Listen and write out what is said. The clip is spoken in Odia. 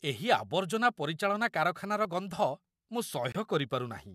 ଏହି ଆବର୍ଜନା ପରିଚାଳନା କାରଖାନାର ଗନ୍ଧ ମୁଁ ସହ୍ୟ କରିପାରୁ ନାହିଁ।